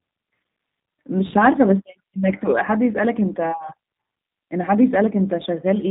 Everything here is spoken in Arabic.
مش عارفة بس يعني انك تق- حد يسألك انت ان حد يسألك انت شغال ايه